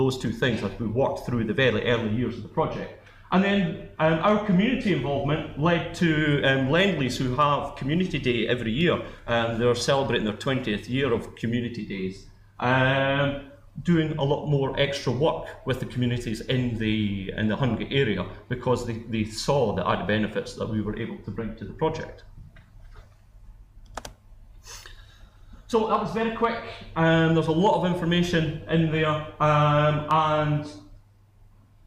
those two things as we work through the very early years of the project. And then um, our community involvement led to um, Lendlease, who have Community Day every year. And they're celebrating their 20th year of Community Days. Um, doing a lot more extra work with the communities in the in the Hungate area because they, they saw the added benefits that we were able to bring to the project. So that was very quick. Um, there's a lot of information in there, um, and